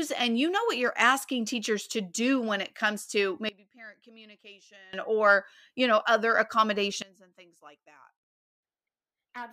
and you know what you're asking teachers to do when it comes to maybe parent communication or, you know, other accommodations and things like that.